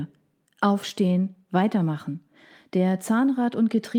Aufstehen, weitermachen. Der Zahnrad- und